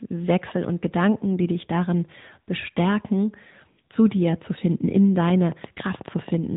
und Gedanken, die dich darin bestärken zu dir zu finden, in deine Kraft zu finden